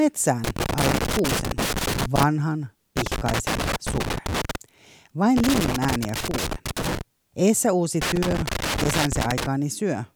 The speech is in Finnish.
metsään alle kuusen, vanhan, pihkaisen, suuren. Vain linnun ääniä kuulen. Eessä uusi työ, kesän se aikaani syö.